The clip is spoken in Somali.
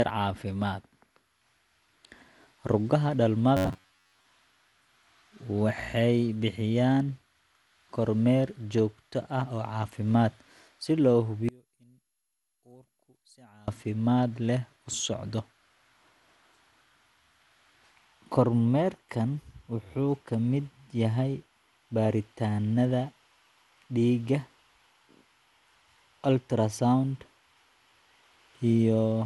Caafimaad Rugaha dhalmada waxay bixiyaan kormeer joogto ah oo caafimaad, si loo hubiyo in uurku si caafimaad leh u socdo. Kormeerkan wuxuu ka mid yahay baaritaannada dhiigga, ultrasound, iyo